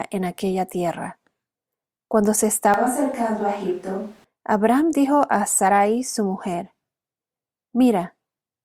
en aquella tierra. Cuando se estaba acercando a Egipto, Abraham dijo a Sarai su mujer, Mira,